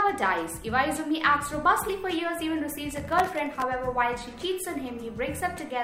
dies. Iwaizumi acts robustly for years, even receives a girlfriend. However, while she cheats on him, he breaks up together